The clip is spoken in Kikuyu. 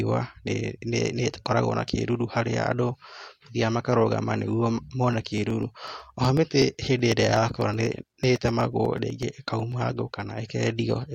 riua, nĩĩ nĩĩ nĩkoragwo na kĩruru harĩa arũ mathiaga makarũgama nigũo mone kĩruru. Oho mĩtĩ hĩndĩ ĩrĩa yakũra nĩ nĩtemagwo rĩngĩ ĩkauma ngũ kana ĩkendio